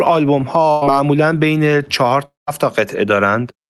آلبوم ها معمولا بین 4 تا 7 تا قطعه دارند